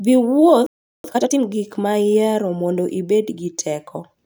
Dhi wuotho ​​kata timo gik ma ihero mondo ibed gi teko.